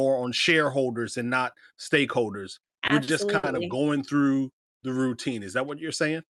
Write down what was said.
more on shareholders and not stakeholders Absolutely. we're just kind of going through the routine is that what you're saying